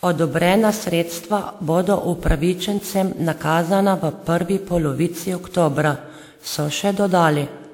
Odobrena sredstva bodo upravičencem nakazana v prvi polovici oktobra, so še dodali.